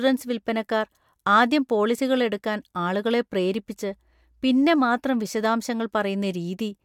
insurance വിൽപ്പനക്കാർ ആദ്യം പോളിസികൾ എടുക്കാൻ ആളുകളെ പ്രേരിപ്പിച്ച് പിന്നെ മാത്രം വിശദാംശങ്ങള്‍ പറയുന്ന രീതി